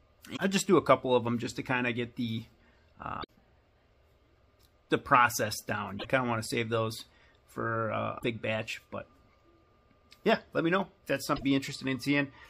I just do a couple of them just to kind of get the uh, the process down. kind of want to save those for uh, big batch. But yeah, let me know if that's something be interested in seeing.